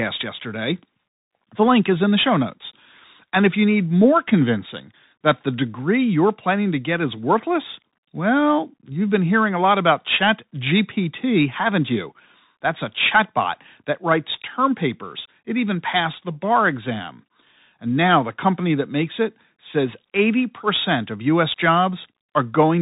yesterday, the link is in the show notes. And if you need more convincing that the degree you're planning to get is worthless, well, you've been hearing a lot about ChatGPT, haven't you? That's a chatbot that writes term papers. It even passed the bar exam. And now the company that makes it says 80% of U.S. jobs are going